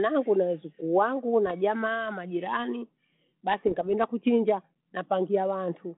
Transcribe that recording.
wanagu na wazukuu wangu na jamaa, majirani basi nikabinda kuchinja. Napangia wandu,